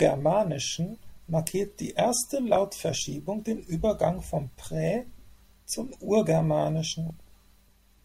Germanischen markiert die erste Lautverschiebung den Übergang vom Prä- zum Urgermanischen.